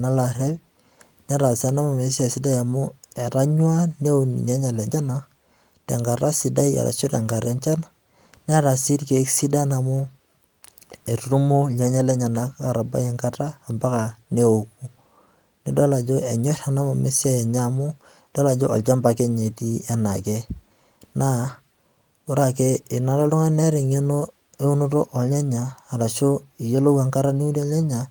nalo arrep, netaasa ena maama esiai sidai amu etaanywa neun ilnyanya lenyenak tenkata sidai arashu tenkata enchan. Neetasii irkiek sidan amu etutumo irnyanya lenyenak aatabai enkata ompaka nidol ajo enyorr ena maama esiai oleng amu idol ajo olchamba ake ninye etii enaake. Naa ore ake, ore ake enare niata oltung'ani eng'eno eunoto olnyanya arashu iyiolou enkata niunie ilnyanya,